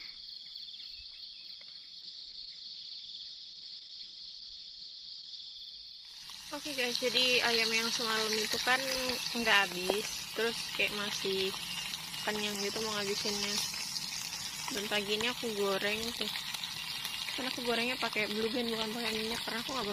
Oke okay guys, jadi ayam yang semalam itu kan nggak habis, terus kayak masih kenyang gitu mau ngabisinnya. Dan pagi ini aku goreng tuh, karena aku gorengnya pakai band bukan pakai minyak karena aku nggak